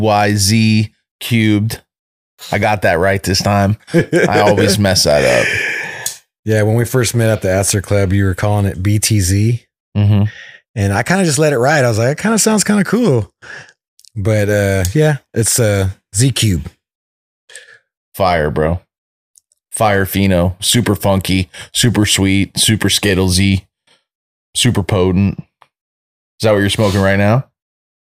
BTYZ cubed. I got that right this time. I always mess that up. Yeah, when we first met at the Astor Club, you were calling it BTZ. Mm-hmm. And I kind of just let it ride. I was like, it kind of sounds kind of cool. But uh, yeah, it's a Z Cube. Fire, bro. Fire pheno. Super funky, super sweet, super skittlesy, super potent. Is that what you're smoking right now?